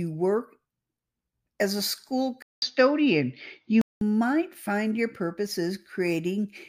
work as a school custodian, you might find your purpose is creating